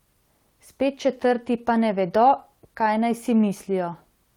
Spet četrti pa ne vedo, kaj naj si mislijo.